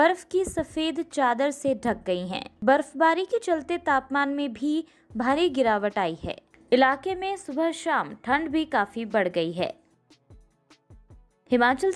बर्फ की सफेद चादर से ढक गई हैं। बर्फबारी के चलते तापमान में भी भारी गिरावट आई है इलाके में सुबह शाम ठंड भी काफी बढ़ गई है हिमाचल